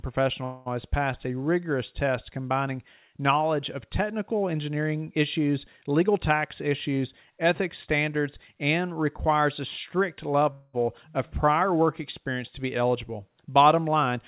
professional has passed a rigorous test combining knowledge of technical engineering issues, legal tax issues, ethics standards, and requires a strict level of prior work experience to be eligible. Bottom line,